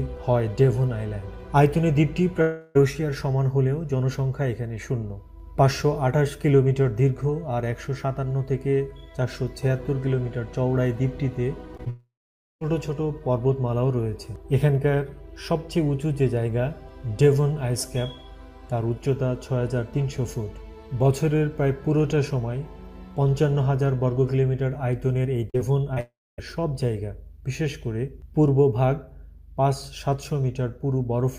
হয় Devon island আয়তনে দ্বীপটি প্রায় ক্রোয়েশিয়ার সমান হলেও জনসংখ্যা এখানে শূন্য পাঁচশো আঠাশ কিলোমিটার দীর্ঘ আর একশো সাতান্ন থেকে চারশো ছিয়াত্তর কিলোমিটার চওড়ায় দ্বীপটিতে ছোট পর্বতমালাও রয়েছে এখানকার সবচেয়ে উঁচু যে জায়গা ডেভন আইস ক্যাপ তার উচ্চতা ছয় হাজার তিনশো ফুট বছরের প্রায় পুরোটা সময় পঞ্চান্ন হাজার বর্গ কিলোমিটার আয়তনের এই ডেভন সব জায়গা বিশেষ করে পূর্ব ভাগ পাঁচ সাতশো মিটার পুরু বরফের